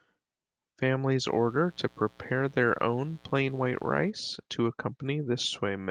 Families order or prepare their own plain white rice to accompany the "siu